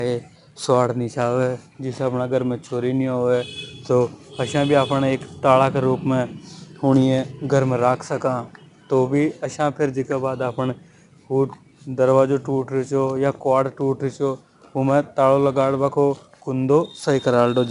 ये स्वाड नि चावे। घर में राख सका और जीके बाद, क्वाड को कुंडों सुधरा